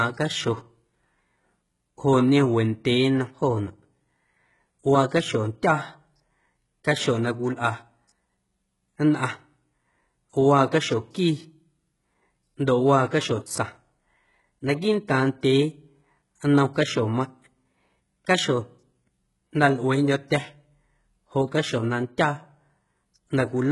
caxo joꞌ niom wendyee nnom joonaꞌ waa caxo ndyaa caxo na cwilꞌa nnꞌaⁿ waa caxo quii ndoꞌ waa caxo tsaⁿ naquiiꞌntaaⁿ ndyee nnom caxomeiⁿꞌ caxo na lꞌueeꞌndyo̱tya̱ joꞌ caxo na ndyaa na cwiluii